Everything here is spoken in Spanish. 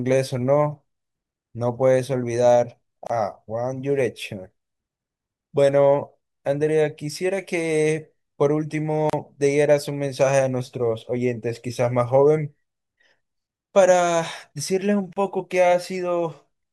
inglés o no, no puedes olvidar a One Direction. Bueno, Andrea, quisiera que por último dieras un mensaje a nuestros oyentes, quizás más joven, para decirles un poco qué ha sido